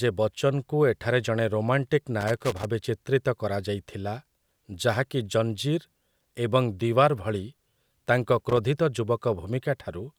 ଯେ ବଚ୍ଚନ୍‌ଙ୍କୁ ଏଠାରେ ଜଣେ ରୋମାଣ୍ଟିକ୍ ନାୟକ ଭାବେ ଚିତ୍ରିତ କରାଯାଇଥିଲା, ଯାହାକି 'ଜଞ୍ଜିର୍' ଏବଂ 'ଦିୱାର୍' ଭଳି ତାଙ୍କ 'କ୍ରୋଧିତ ଯୁବକ' ଭୂମିକାଠାରୁ